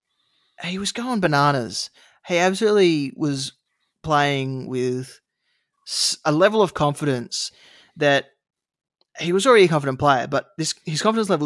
he was going bananas. He absolutely was playing with a level of confidence that he was already a confident player, but this his confidence levels